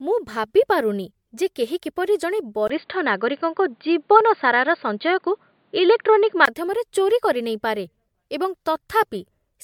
ମୁଁ ଭାବି ପାରୁନି ଯେ କେହି କିପରି ଜଣେ ବରିଷ୍ଠ ନାଗରିକଙ୍କ ଜୀବନ ସାରାର ସଞ୍ଚୟକୁ ଇଲେକ୍ଟ୍ରୋନିକ୍ ମାଧ୍ୟମରେ ଚୋରି କରିନେଇପାରେ, ଏବଂ ତଥାପି